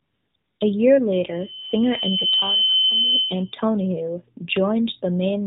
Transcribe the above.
A year later singer and guitarist Tony Antoniou joined the main